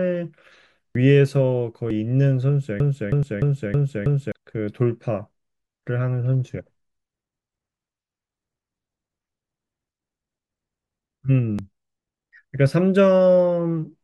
위해서 거의 있는 선수야. 그 돌파를 하는 선수야. 음. 그러니까 삼점